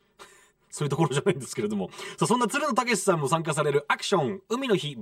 そういうところじゃないんですけれどもさそんな鶴野武さんも参加されるアクション海の日